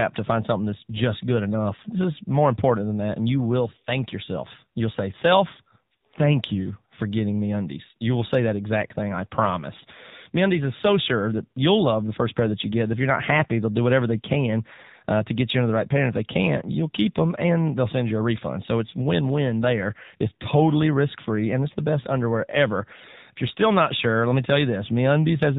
to find something that's just good enough. This is more important than that. And you will thank yourself. You'll say, Self, thank you for getting me undies. You will say that exact thing, I promise. Me undies is so sure that you'll love the first pair that you get. If you're not happy, they'll do whatever they can uh, to get you into the right pair. And if they can't, you'll keep them and they'll send you a refund. So it's win win there. It's totally risk free and it's the best underwear ever. If you're still not sure, let me tell you this Me undies has